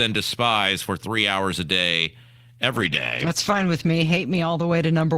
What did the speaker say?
and despise for three hours a day every day. That's fine with me. Hate me all the way to number